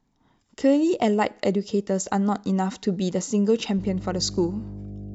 clearly allied educators are not enough to be the single champion for the school